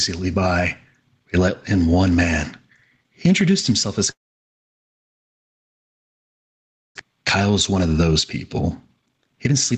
lazily by, we let in one man. He introduced himself as Kyle was one of those people. He'd been sleeping